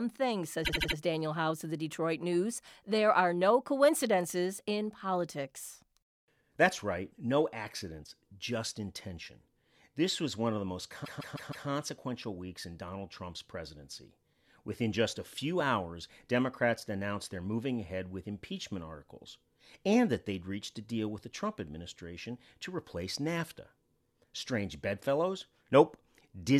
thing, says Daniel Howes of the Detroit News there are no coincidences in politics. That's right, no accidents, just intention. This was one of the most consequential weeks in Donald Trump's presidency. Within just a few hours, Democrats announced they're moving ahead with impeachment articles and that they'd reached a deal with the Trump administration to replace NAFTA. Strange bedfellows? Nope.